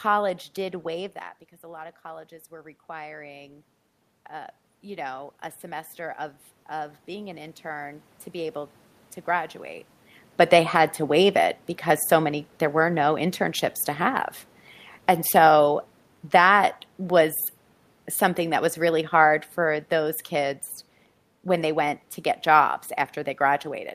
college did waive that because a lot of colleges were requiring uh, you know, a semester of of being an intern to be able to graduate, but they had to waive it because so many there were no internships to have, and so that was something that was really hard for those kids when they went to get jobs after they graduated